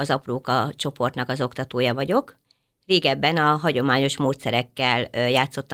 az apróka csoportnak az oktatója vagyok. Régebben a hagyományos módszerekkel játszottam